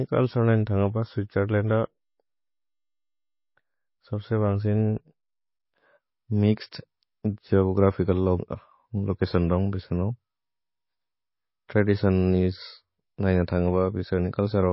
नि कल्सर्ने नि थन्गब। स्वित्जेर्लन्द् द सर्से वन्क्सिन् मिक्सेद् गेओग्रफिचल् लोचतिओन् रन्ग् बेसनु। त्रदितिओन् नि नैन थन्गब। भेसन् नि कल्सरो,